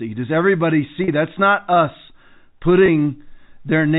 Does everybody see? That's not us putting their